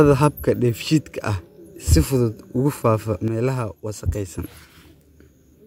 habka dheefshiidka ayaa si fudud ugu faafa meelaha wasakhaysan.